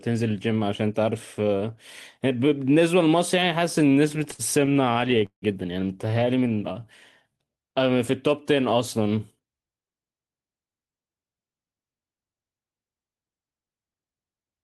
تنزل الجيم عشان تعرف آه، ب- بالنسبة لمصر يعني حاسس إن نسبة السمنة عالية جدا يعني متهيألي من آه، في التوب 10 أصلا